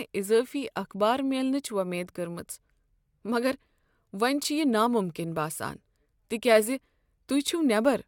کینٛہہ اضٲفی اخبار میلنٕچ وۄمید کرمژ، مگر وۄنۍ چھ یہ ناممکن باسان تکیازِ تہۍ چھو نیبر۔